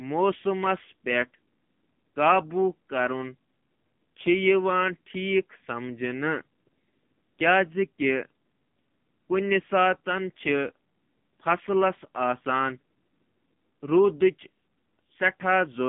موسمس کنٹرول کرنہٕ خٲطرٕ ٹیکنالوجی ہنٛد استعمال کرُن، یتھ موسمی ترمیم تہٕ ونان چِھ، ہیکن اخلٲقی خدشات پٲدٕ کٔرتھ: ماحولیاتی